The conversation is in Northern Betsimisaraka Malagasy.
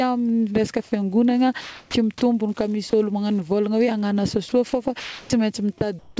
amin'ny resaka fiangonagna tsy mitombogno ka mis ôlo magnano, mivolagna fa hoe anagno asa soa fô fa tsy maintsy mitady